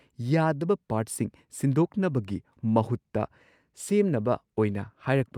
ꯌꯥꯗꯕ ꯄꯥꯔꯠꯁꯤꯡ ꯁꯤꯟꯗꯣꯛꯅꯕꯒꯤ ꯃꯍꯨꯠꯇ ꯁꯦꯝꯅꯕ ꯑꯣꯏꯅ ꯍꯥꯏꯔꯛꯄꯗꯨꯗ